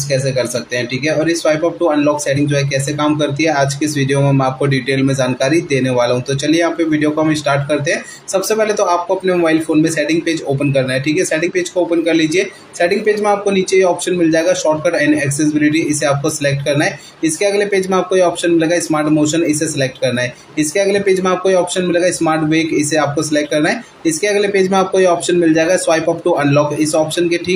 कैसे कर सकते हैं ठीक है और इस swipe up to unlock setting जो है कैसे काम करती है आज के इस वीडियो में मैं आपको डिटेल में जानकारी देने वाला हूँ तो चलिए आप वीडियो को हम स्टार्ट करते हैं सबसे पहले तो आपको अपने मोबाइल फ़ोन में सेटिंग पेज ओपन करना है ठीक है सेटिंग पेज को ओपन कर लीजिए सेटिंग पेज में आपको नीचे ये ऑप्शन मिल जाएगा शॉर्टकट एंड एक्सेसबिलिटी इसे आपको सेलेक्ट करना है इसके अगले पेज में आपको ये ऑप्शन मिलेगा स्मार्ट मोशन इसे सेलेक्ट करना है इसके अगले पेज में आपको ऑप्शन मिलेगा स्मार्ट वेक इसे आपको सेलेक्ट करना है इसके अगले पेज में आपको ये ऑप्शन मिल जाएगा स्वाइप अप टू अनलॉक इस ऑप्शन के ठीक